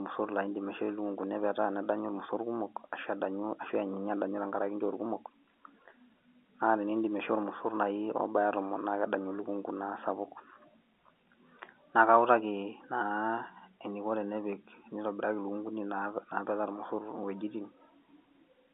olmosor laa in'dim aishoo elukungu nepetaa nedanyu ilmosor kumok ashu edanyu ashu eany edanyu tengaraki kumok naa ninye in'dim aishoo ilmosor oobaya tomon naa kedanyu elukungu naa sapuk Naa kautaki naa eniko tenepik, eniko enitobiraki taa ilukunguni mbaka ilmosor